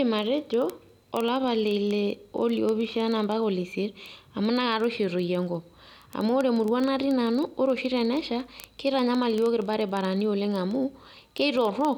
atejo, olapa leile oliopishana mpaka olieiset, amu nakata oshi etoyio enkop. Amu ore emurua natii nanu, ore oshi tenesha, kitanyamal iyiook irbarabarani oleng' amu, kitorrok